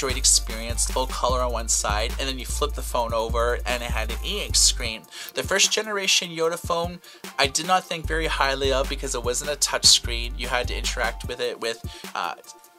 experience, full color on one side, and then you flip the phone over and it had an e ink screen. The first generation Yota phone, I did not think very highly of because it wasn't a touch screen. You had to interact with it with uh,